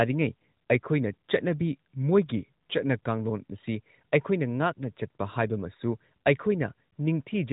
ꯌꯥꯔꯤꯉꯩ ꯑꯩꯈꯣꯏꯅ ꯆꯠꯅꯕꯤ ꯃꯣꯏꯒꯤ ꯆꯠꯅ ꯀꯥꯡꯂꯣꯟ ꯑꯁꯤ ꯑꯩꯈꯣꯏꯅ ꯉꯥꯛꯅ ꯆꯠꯄ ꯍꯥꯏꯕꯃꯁꯨ ꯑꯩꯈꯣꯏꯅ ꯅꯤꯡꯊꯤꯖꯅ